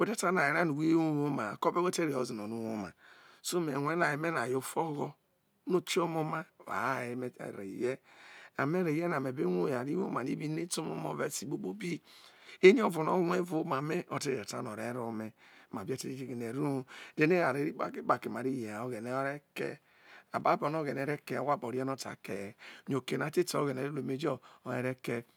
we̱ tu̱ ta no̱ aye ra no we wo woma ha kore wo te re ho ze no owome? So me̱ rue̱ no aye me na ofoo̱gho̱ no kie ho̱ ome̱ oma woho aye me̱ te reye yo̱ me̱re ye̱ na me̱ be rue̱ eware iwoma no ibi noi to ome̱ oma evao esi kpokpobi eri u̱vo na u̱ rue̱ evao oma me̱ ote je ta no̱ o̱re reho ome̱ then eware ro̱ kpakrekpre mare ye̱ oghene ore ke ha awho akpo a ru ta ke he yo oke na te te no oghene re ke